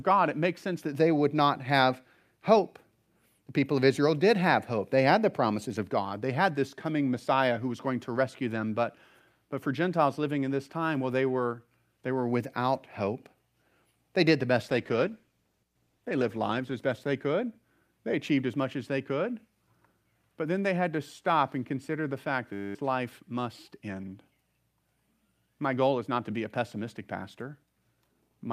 God, it makes sense that they would not have hope. The people of Israel did have hope. They had the promises of God. They had this coming Messiah who was going to rescue them. But, but for Gentiles living in this time, well, they were, they were without hope. They did the best they could. They lived lives as best they could, they achieved as much as they could. But then they had to stop and consider the fact this life must end. My goal is not to be a pessimistic pastor. My